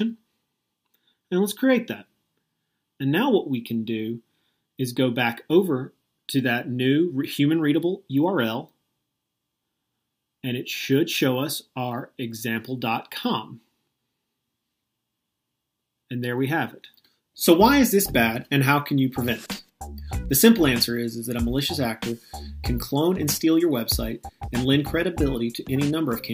and let's create that. And now what we can do is go back over to that new human readable URL and it should show us our example.com. And there we have it. So why is this bad and how can you prevent it? The simple answer is, is that a malicious actor can clone and steal your website and lend credibility to any number of